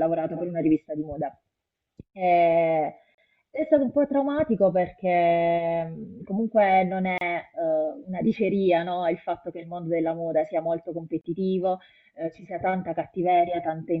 lavorato per una rivista di moda. Eh, è stato un po' traumatico perché mh, comunque non è eh, una diceria, no? Il fatto che il mondo della moda sia molto competitivo, eh, ci sia tanta cattiveria, tanta